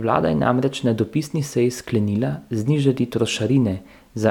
Vlada je namreč na dopisni seji sklenila znižati trošarine za